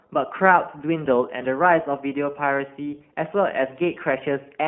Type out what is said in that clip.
but crowds dwindled and the rise of video piracy as well as gatecrashers